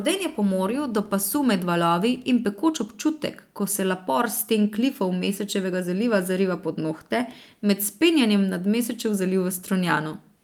Brodenje po morju, do pasu med valovi, in pekoč občutek, ko se lapor s sten klifov Mesečevega zaliva zariva pod nohte, med vzpenjanjem nad Mesečev zaliv v Strunjanu.